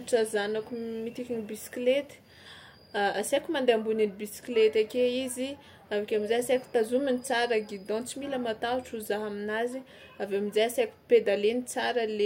zanako mitikina bisikileta, asaiko mandeha ambonin'ny bisikileta ake izy avy ake am'zay asaiko tazominy tsara guidon tsy mila matahotra hoy za aminazy, avy eo am'zay asaiko pedaleny tsara le